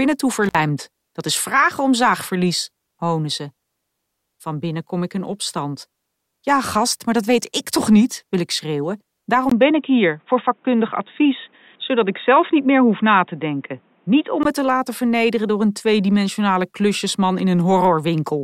binnen toe verlijmt. Dat is vragen om zaagverlies, honen ze. Van binnen kom ik in opstand. Ja, gast, maar dat weet ik toch niet, wil ik schreeuwen. Daarom ben ik hier, voor vakkundig advies, zodat ik zelf niet meer hoef na te denken. Niet om me te laten vernederen door een tweedimensionale klusjesman in een horrorwinkel.